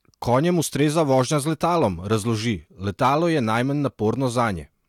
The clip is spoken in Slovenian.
Konjem ustreza vožnja z letalom, razloži: "Letalo je najmanj naporno zanje.